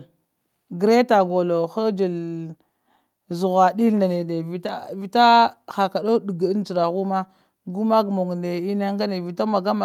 greata golowo hogulo zuhua dilli ndanedeve vita vita haka dowo daka ta an jarahau ma gumaka manna naya inna ngane gumaka